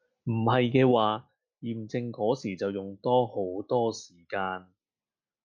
唔係嘅話驗證個時就用多好多時間